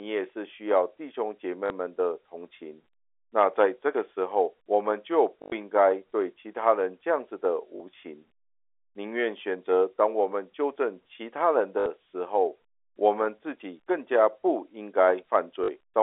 也是需要弟兄姐妹们的同情，那在这个时候，我们就不应该对其他人这样子的无情。宁愿选择，当我们纠正其他人的时候，我们自己更加不应该犯罪。当